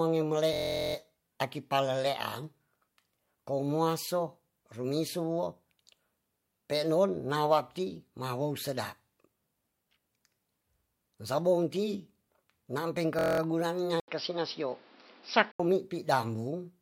mangi mele aki pale lean komoaso rumisuwo penoon nawakti mawong sedap sabong ti nampeng kagudadangnya kasinya sio sako mipi damung